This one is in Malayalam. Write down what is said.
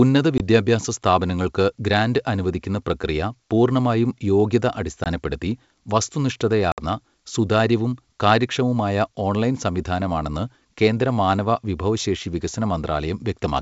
ഉന്നത വിദ്യാഭ്യാസ സ്ഥാപനങ്ങൾക്ക് ഗ്രാന്റ് അനുവദിക്കുന്ന പ്രക്രിയ പൂർ ണ്ണമായും യോഗ്യത അടിസ്ഥാനപ്പെടുത്തി, വസ്തുനിഷ്ഠതയാർന്ന, സുതാര്യവും കാര്യക്ഷമവുമായ ഓൺലൈൻ സംവിധാനമാണെന്ന് കേന്ദ്ര മാനവ വിഭവശേഷി വികസന മന്ത്രാലയം വ്യക്തമാക്കി.